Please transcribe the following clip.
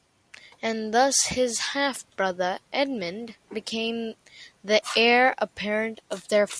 And thus his half brother, Edmund, became the heir apparent of their